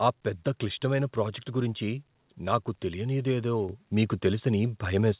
ఆ పెద్ద, క్లిష్టమైన ప్రాజెక్ట్ గురించి నాకు తెలియనిది ఏదో మీకు తెలుసని భయమేస్తోంది.